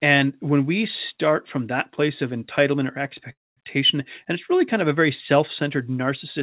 And when we start from that place of entitlement or expectation, and it's really kind of a very self centered, narcissistic